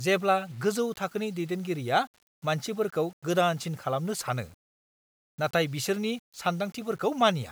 जेब्ला गोजौ थाखोनि दैदेनगिरिया मानसिफोरखौ गोदानसिन खालामनो सानो, नाथाय बिसोरनि सानदांथिफोरखौ मानिया!